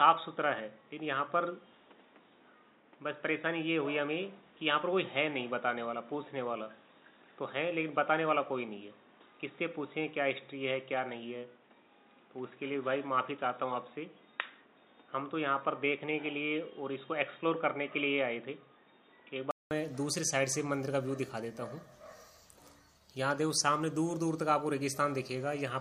सुथरा है लेकिन यहाँ पर बस परेशानी ये हुई हमें कि यहाँ पर कोई है नहीं बताने वाला पूछने वाला तो है लेकिन बताने वाला कोई नहीं है किससे पूछें क्या हिस्ट्री है क्या नहीं है तो उसके लिए भाई माफ़ी चाहता हूँ आपसे हम तो यहाँ पर देखने के लिए और इसको एक्सप्लोर करने के लिए आए थे एक बार मैं दूसरी साइड से मंदिर का व्यू दिखा देता हूँ यहाँ देखो सामने दूर दूर तक आपको रेगिस्तान दिखेगा यहाँ